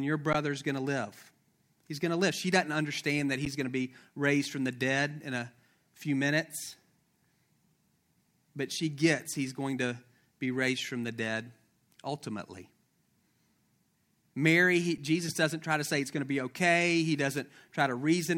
your brother's going to live. He's going to live. She doesn't understand that he's going to be raised from the dead in a few minutes, but she gets he's going to be raised from the dead ultimately. Mary, he, Jesus doesn't try to say it's going to be okay. He doesn't try to reason